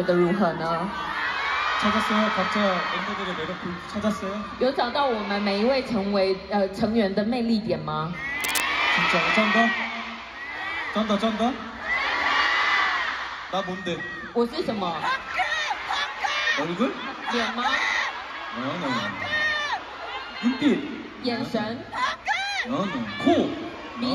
찾았어요? 각자 멤버들의 매력 포인트 찾았어요? 有找到我们每一位成为呃成员的魅力点吗？ 진짜 짠다? 짠다 짠다? 나 뭔데? 我是什么？ 얼굴? 脸吗？ 아니 어. 아니 아니. 눈빛 眼神， 연어 코鼻子、